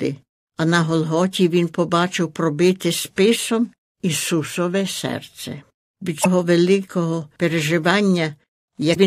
а на Голготі він побачив пробите списом Ісусове серце. Від цього великого переживання яке